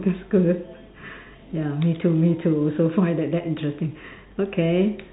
that's good ya me too me too also find that that interesting okay